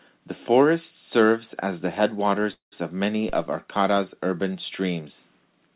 The forest serves as the headwaters of many of Arcata's urban streams.